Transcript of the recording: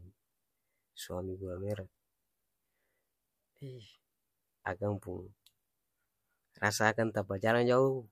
suami gula mera ih akang pung rasa akang.